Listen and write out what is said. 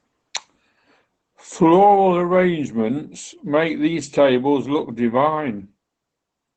Floral arrangements make these tables look divine.